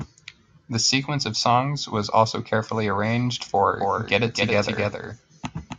The sequence of songs was also carefully arranged for "Get It Together".